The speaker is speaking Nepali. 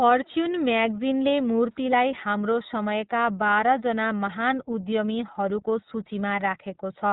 फर्च्युन म्यागजिनले मूर्तिलाई हाम्रो समयका बाह्रजना महान उद्यमीहरूको सूचीमा राखेको छ।